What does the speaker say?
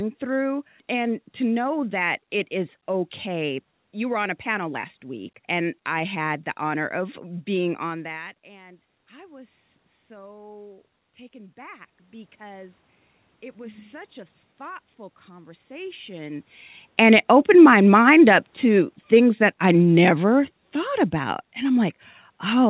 through and to know that it is okay. You were on a panel last week, and I had the honor of being on that. And I was so taken back because it was mm-hmm. such a thoughtful conversation and it opened my mind up to things that I never thought about. And I'm like, oh,